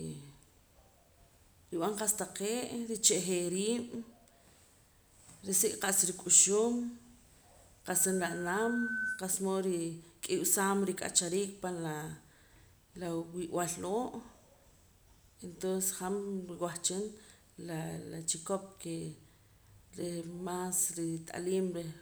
nirb'an qa'sa taqee' riche'jee riib' risik' qa'sa ruk'uxum qa'sa nra'nam qa'sa mood nrik'wsaam rik'achariik pan laa la wib'al loo' entonces han wahchin laa la chikop ke reh maas rit'aliim reh